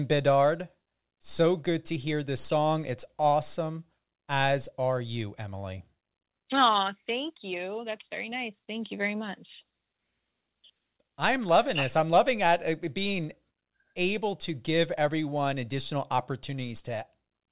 bedard so good to hear this song it's awesome as are you emily oh thank you that's very nice thank you very much I'm loving this. I'm loving at uh, being able to give everyone additional opportunities to